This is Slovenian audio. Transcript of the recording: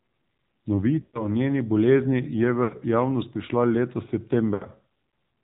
Novica njeni bolezni je v javnost prišla letos septembra.